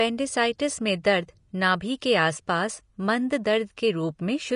appendicitis में दर्द, नाभि के आस पास मंद दर्द के रूप में